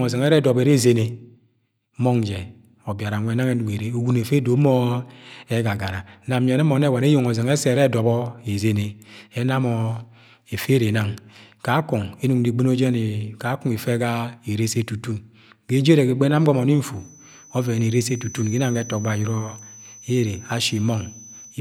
ozẹng ẹre edobo ere ezene, mọng jẹ ọbiara nwẹ nang ẹnong ere uwuno ẹfe edom mo ẹgagara nam nyẹnẹ mọ nnẹ wa ne eyeng ozeng ẹsẹ ẹrẹ edọ bọ ezẹng ye ẹna mọ ẹfẹere nang. kakong inong ni igɨ̃no jẹn kakong. Ife ga erisi etutun ga ejere ga egheshe nam ngọmọ. Nni nfu, ọvẹn nang na erisi etutun ginang ga ẹtọgbọ ayọrọ ere ashi mong